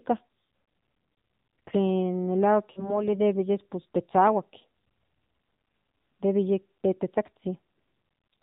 tlen melahuak yes pues tezhahua debe yik pipizhajki